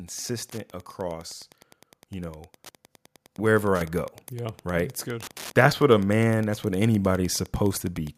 consistent across, you know, wherever I go. Yeah. Right. It's good. That's what a man, that's what anybody's supposed to be